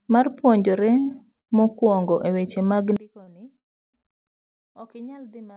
Mar jopuonjre mokuongo eweche mag ndikoni, ok inyal dhi marach kitiyo